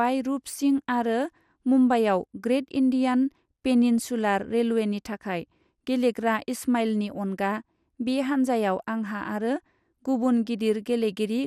रूप सिंह आरो मुम्बाइयाव ग्रेट इन्डियान पेनिनसुलार रेलवेनि थाखाय गेलेग्रा इस्माइलनि अनगा बे हान्जायाव आंहा आरो गुबुन गिदिर गेलेगिरि